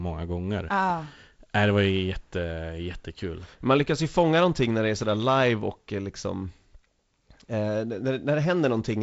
många gånger. Ja. Nej, det var ju jätte, jättekul. Man lyckas ju fånga någonting när det är sådär live och eh, liksom eh, när, när det händer någonting